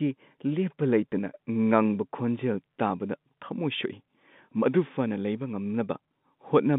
ꯂꯦꯞꯄ ꯂꯩꯇꯅ ꯉꯪꯕ ꯈꯣꯟꯖꯦꯜ ꯇꯥꯕꯗ ꯊꯃꯣꯏ ꯁꯣꯛꯏ, ꯃꯗꯨ ꯐꯅ ꯂꯩꯕ ꯉꯝꯅꯕ